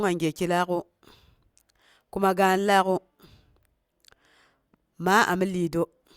Min gwa gyeki laak'u, kunu gaan laak'u, ma ami lido